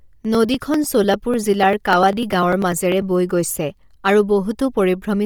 নদীখন চোলাপুৰ জিলাৰ কাৱাদি গাঁৱৰ মাজেৰে বৈ গৈছে, আৰু বহুতো পৰিভ্ৰমী